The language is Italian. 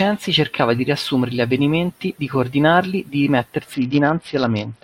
Vincenzi cercava di riassumere gli avvenimenti, di coordinarli, di metterseli dinanzi alla mente.